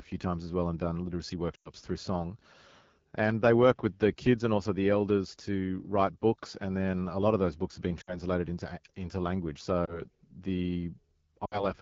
few times as well and done literacy workshops through song. And they work with the kids and also the elders to write books, and then a lot of those books have been translated into into language. So the ILF